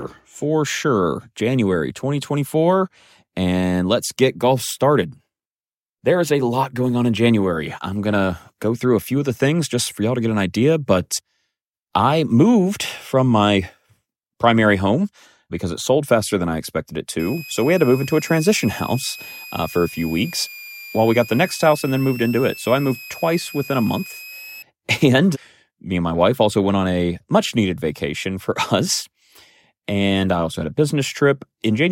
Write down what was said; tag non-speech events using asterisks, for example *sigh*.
for sure, January 2024, and let's get golf started. There is a lot going on in January. I'm going to go through a few of the things just for y'all to get an idea, but I moved from my primary home because it sold faster than I expected it to. So we had to move into a transition house uh, for a few weeks while we got the next house and then moved into it. So I moved twice within a month. *laughs* And me and my wife also went on a much needed vacation for *laughs* us. And I also had a business trip. In